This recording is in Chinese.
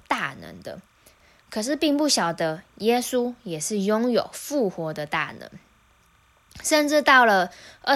大能的，可是并不晓得耶稣也是拥有复活的大能。甚至到了二